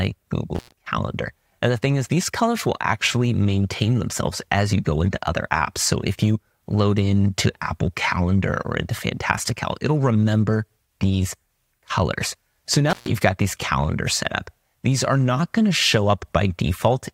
Google Calendar. And the thing is, these colors will actually maintain themselves as you go into other apps. So if you load into Apple Calendar or into Fantastical, it'll remember these colors. So now you've got these calendars set up, these are not going to show up by default